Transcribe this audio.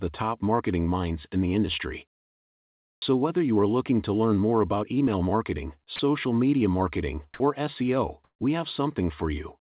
the top marketing minds in the industry. So, whether you are looking to learn more about email marketing, social media marketing, or SEO, we have something for you.